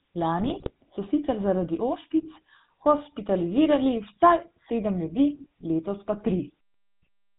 Lani so sicer zaradi ošpic hospitalizirali vsaj sedem ljudi, letos pa tri.